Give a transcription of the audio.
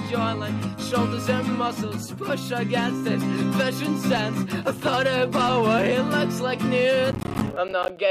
jawline, shoulders and muscles push against his fashion sense. I thought about what he looks like nude. I'm not gay